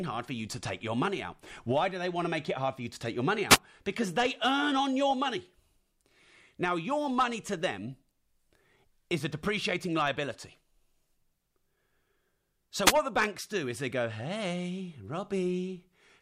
hard for you to take your money out. Why do they want to make it hard for you to take your money out? Because they earn on your money. Now, your money to them is a depreciating liability. So, what the banks do is they go, hey, Robbie,